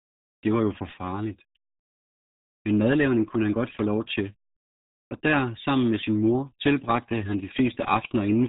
Det var jo for farligt. Men madlavning kunne han godt få lov til, og der, sammen med sin mor, tilbragte han de fleste aftener indenfor